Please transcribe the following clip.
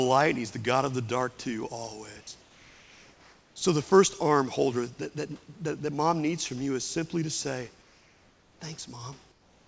light, and He's the God of the dark too, always. So, the first arm holder that, that, that, that, mom needs from you is simply to say, Thanks, mom.